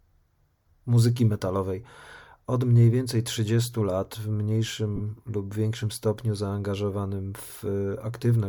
muzyki metalowej. Od mniej więcej 30 lat, w mniejszym lub większym stopniu zaangażowanym w y, aktywność